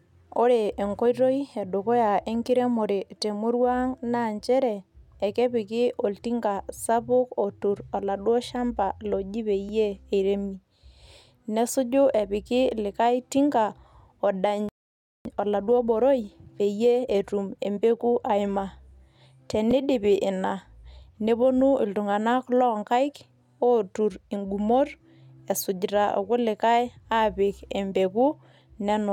Ore enkoitoi edukuya enkiremore te murua naa nchere, ekepiki oltinga sapuk otur oladuo shamba loji peyie eiremi. Nesuju epiki olikai tinga odany oladuo boroi peyie etum embegu aima. Teneidipi ina, newuonu iltung'ana loo nkaik lootur ingumot esujita ilkulikai apik embegu,